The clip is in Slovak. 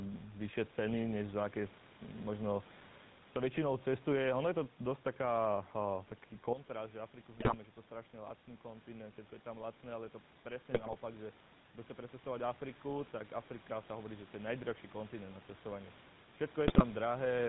vyššie ceny, než za aké možno sa väčšinou cestuje. Ono je to dosť taká, uh, taký kontrast, že Afriku vnímame, že to je strašne lacný kontinent, všetko je tam lacné, ale je to presne naopak, že kto chce precestovať Afriku, tak Afrika sa hovorí, že to je najdrahší kontinent na cestovanie. Všetko je tam drahé,